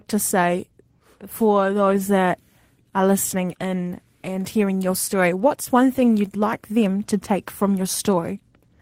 to say for those that are listening in and hearing your story, what's one thing you'd like them to take from your story?